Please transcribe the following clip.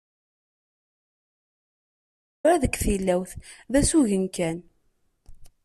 ara deg tilawt, d asugen kan.